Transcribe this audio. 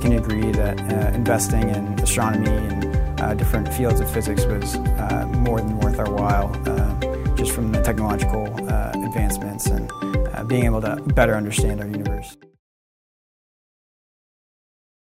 can agree that investing in astronomy and uh, different fields of physics was uh, more than worth our while, uh, just from the technological uh, advancements and uh, being able to better understand our universe.